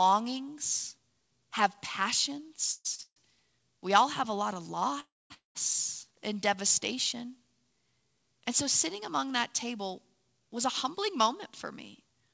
longings, have passions, we all have a lot of loss and devastation. And so sitting among that table was a humbling moment for me